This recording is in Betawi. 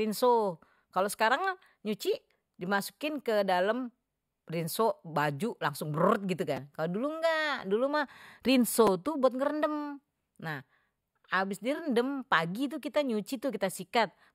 rinso kalau sekarang nyuci dimasukin ke dalam rinso baju langsung kalo dulu engga. kalo dulu mah rinso tuh buat ngerendem, nah habis direndam pagi itu kita nyuci tuh kita sikat